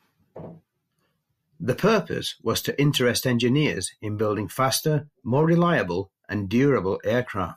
The purpose was to interest engineers in building faster, more reliable, and durable aircraft.